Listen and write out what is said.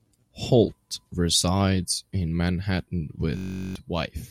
Holt resides in Manhattan with wife,